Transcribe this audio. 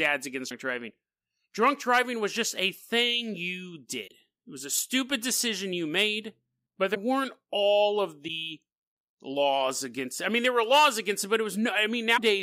Dads Against Drunk Driving. Drunk driving was just a thing you did. It was a stupid decision you made, but there weren't all of the laws against it. I mean, there were laws against it, but it was no, I mean, nowadays